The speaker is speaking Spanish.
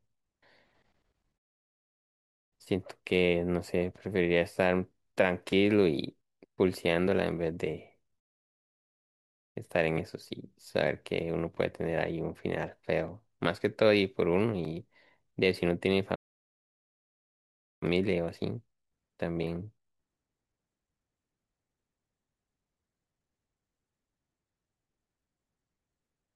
Siento que, no sé, preferiría estar tranquilo y pulseándola en vez de estar en eso, sí, saber que uno puede tener ahí un final feo, más que todo y por uno y de si no tiene familia o así, también.